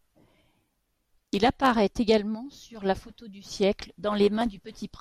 Il apparaît également sur la Photo du siècle, dans les mains du Petit